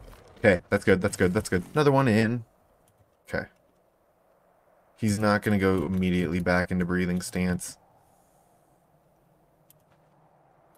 Okay, that's good, that's good, that's good. Another one in. Okay. He's not going to go immediately back into breathing stance.